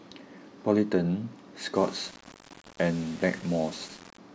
Polident Scott's and Blackmores